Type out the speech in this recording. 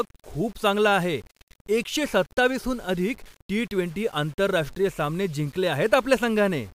खूप चांगला आहे. एकशे सत्तावीसहून अधिक टी ट्वेंटी आंतरराष्ट्रीय सामने जिंकले आहेत आपल्या संघाने.